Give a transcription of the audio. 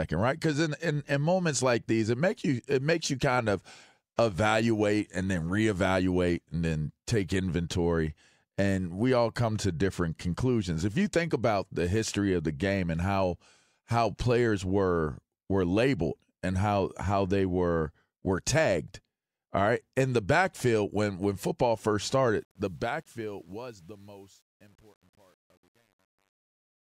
second, right? Because in, in, in moments like these, it make you it makes you kind of evaluate and then reevaluate and then take inventory and we all come to different conclusions. If you think about the history of the game and how how players were were labeled and how how they were were tagged all right. In the backfield, when when football first started, the backfield was the most important part of the game. That's why you have so